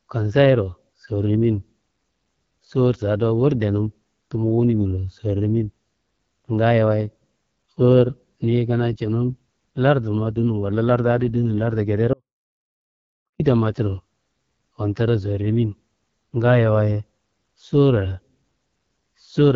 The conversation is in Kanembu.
kessayiro sowurimin. Sowur da dowo wurdenum tumu wunimiro sowurimin ngaayowaye, sowur niyi kanaa cinum lartunuma dunum, walla lartu adi dunum lartu ngedero kida matturo fanturo sowurimin ngaayowaye sowurra sowurra